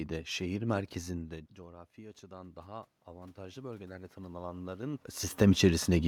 şehir merkezinde coğrafi açıdan daha avantajlı bölgelerde tanımlananların sistem içerisine